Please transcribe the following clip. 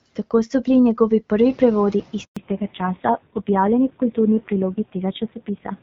Tako so bili njegovi prvi prevodi iz tistega časa objavljeni v kulturni prilogi tega časopisa.